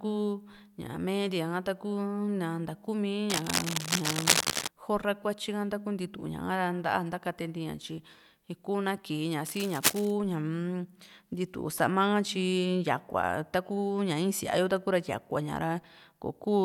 takuu meriaka takuu naa takumii ña'a-ñaan jorra kuachika tukuntii tuku ñaa ika ra ta'a takatia ntiiya chi iku naa keje ñaa sii yaku ñaa unm tiu'u samaka chin xiakua taku ñia'a i'i xia'ayo takura xiakuxa ra koo ku'u